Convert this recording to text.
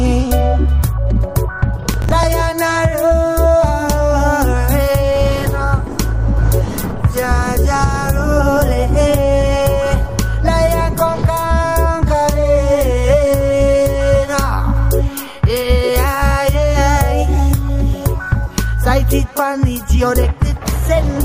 Lion roaring, ja Lion Yeah yeah. Sighted